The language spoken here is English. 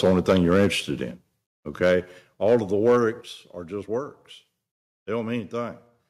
the only thing you're interested in. Okay? All of the works are just works, they don't mean anything.